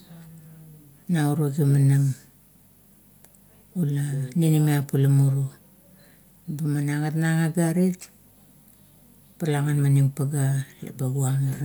nou uro gimana la ninimiap ula muru. Eba man agat nang agarit, talagan maning pagea, laba puang ira